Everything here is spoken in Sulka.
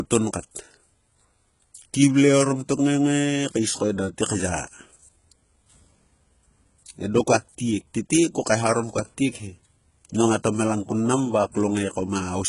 gutun kat. Kgi vle orom tok ngae ngae kais kais ko eda te kya. Edo kua ktiek. Tete ko kahea orom kua ktiek he. Nong a tomhel tang kun mnam, va klo ngae ko ma hausik